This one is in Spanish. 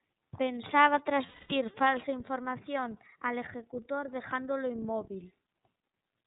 Pensaba transmitir falsa información al ejecutor, dejándolo inmóvil.